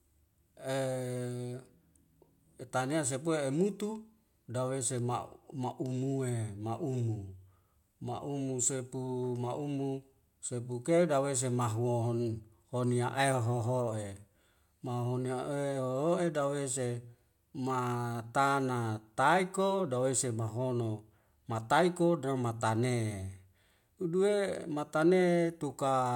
e etane sepua emutu dawei sema' ma'u mue ma'umu ma'umu sepu ma'umu sepuk ke dawese mahwon honia ae hoho'e mahun ne a'e o e daweise matana taiko daweise mahono mataiko damatane udu'e matane tuka